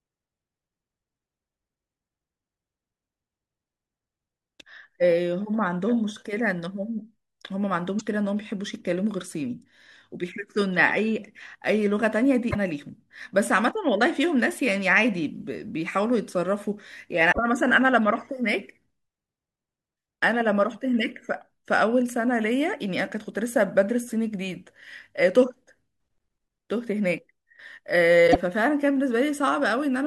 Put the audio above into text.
آه، هم عندهم مشكلة إن هم هم ما عندهم مشكلة إنهم بيحبوش يتكلموا غير صيني وبيحسوا إن أي أي لغة تانية دي إهانة ليهم بس عامة والله فيهم ناس يعني عادي ب- بيحاولوا يتصرفوا يعني أنا مثلا أنا لما رحت هناك أنا لما رحت هناك ف... في أول سنة ليا يعني أنا كنت كنت لسه بدرس صيني جديد آه، تهت تهت هناك آه، ففعلا كان بالنسبه لي صعب قوي ان انا